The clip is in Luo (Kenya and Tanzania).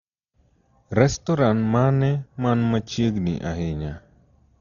Restoran mane man machiegni ahinya